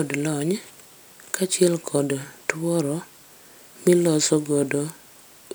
lony kachiel kod tuoro miloso godo